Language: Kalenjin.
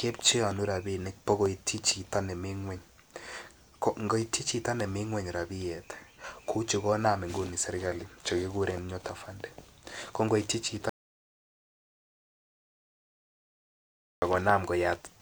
ketpcheonu rabinik bo koityi chito nemii ngweny ko ngoityi Chito nemii ngweny kouu chu kona serkalit chu kibore nyota funding ko ngoityi chito konam koyat